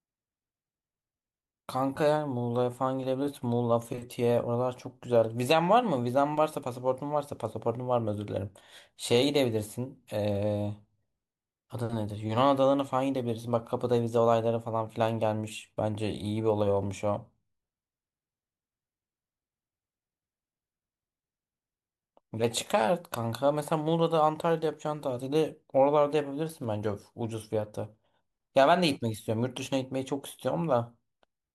Kanka yani Muğla'ya falan gidebilirsin. Muğla, Fethiye oralar çok güzel. Vizen var mı? Vizen varsa pasaportun varsa pasaportun var mı özür dilerim. Şeye gidebilirsin. Ee, adı nedir? Yunan adalarına falan gidebilirsin. Bak kapıda vize olayları falan filan gelmiş. Bence iyi bir olay olmuş o. ve çıkar kanka. Mesela Muğla'da Antalya'da yapacağın tatili oralarda yapabilirsin bence ucuz fiyata. Ya ben de gitmek istiyorum. Yurt dışına gitmeyi çok istiyorum da